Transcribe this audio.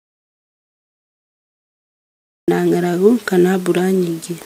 na ng'aragu kana mbura nyingĩ.